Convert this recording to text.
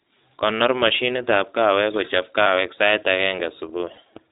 Konor mashinitab kahawek kochob kahawek sait ageng subui